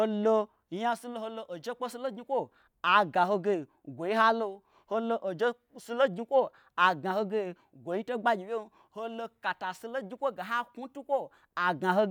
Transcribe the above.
holo nyasilo holo ojekpe silo ngnyikwo agaho ge gwoi halo holo ojekpe silo ngnyikwo agaho ge gwoi to gbagyiwyem holo kata silo ngnyikwo ge hakwu ntukwo agaholo